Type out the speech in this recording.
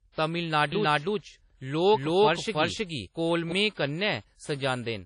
तमिलनाडु च लोक फर्श गी कोलमें कन्नै सजांदे